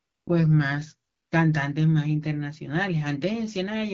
pues más cantantes más internacionales. Antes en Siena